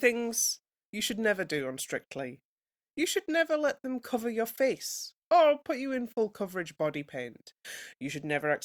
things you should never do on Strictly. You should never let them cover your face or put you in full coverage body paint. You should never